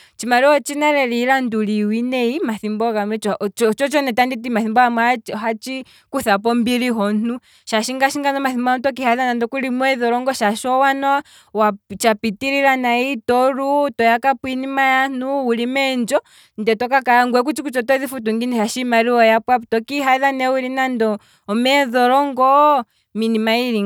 otshimaliwa otshina lela iilanduli iiwinayi, tsho otsho ne tanditi omathimbo gamwe ohatshi kuthapo ombili homuntu, shaashi ngashi ngano omathimbo gamwe oto kiihadha nande okuli omeedholongo shaashi owanwa tsha pitilila nayi, toli, toyaka po iinima yaantu, wuli meendjo, ngwee toka kala kutshi kutya otodhi futu ngiini shaashi imaliwa oya pwapo, to kiihadha ne wuli nande omeedholongo, miinima yili